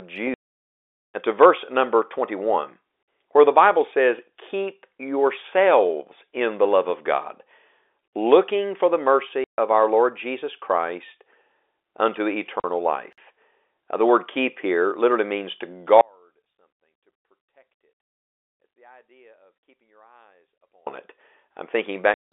Jude uh, to verse number 21, where the Bible says, Keep yourselves in the love of God, looking for the mercy of our Lord Jesus Christ unto eternal life. Now, uh, the word keep here literally means to guard it. I'm thinking back now